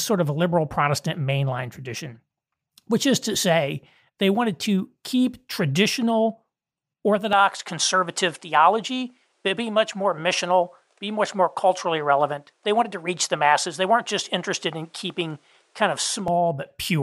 sort of liberal Protestant mainline tradition, which is to say, they wanted to keep traditional Orthodox conservative theology, but be much more missional, be much more culturally relevant. They wanted to reach the masses. They weren't just interested in keeping kind of small but pure.